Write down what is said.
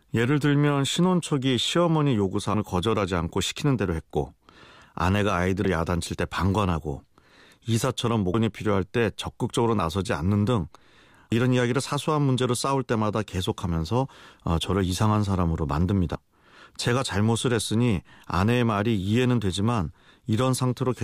예를 들면 신혼 초기 시어머니 요구 사항을 거절하지 않고 시키는 대로 했고 아내가 아이들을 야단칠 때 방관하고 이사처럼 목돈이 필요할 때 적극적으로 나서지 않는 등 이런 이야기를 사소한 문제로 싸울 때마다 계속하면서 어, 저를 이상한 사람으로 만듭니다. 제가 잘못을 했으니 아내의 말이 이해는 되지만 이런 상태로